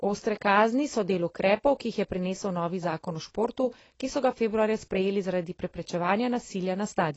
Ostre kazni so del ukrepov, ki jih je prinesel novi zakon o športu, ki so ga februarja sprejeli zaradi preprečevanja nasilja na